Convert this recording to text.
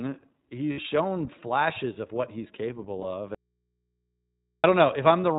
He's shown flashes of what he's capable of. don't know. If I'm the